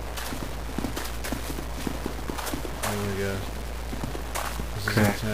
Oh my gosh. This is okay. intense.